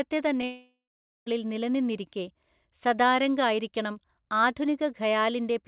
നേരത്തെതന്നെ നിലനിന്നിരിക്കെ, സദാരംഗ് ആയിരിക്കണം ആധുനികഖയാലിൻ്റെ